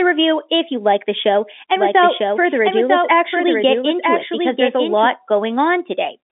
review if you like the show. And without further ado, let's actually get into it because there's a lot going on today.